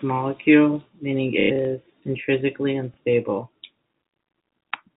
molecule, meaning it is intrinsically unstable.